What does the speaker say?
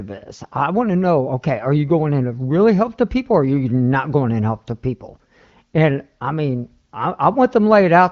is. I want to know, okay, are you going in to really help the people or are you not going in to help the people? And I mean, I, I want them laid out